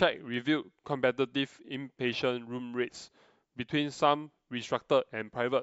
check revealed competitive inpatient room rates between some restructured and Private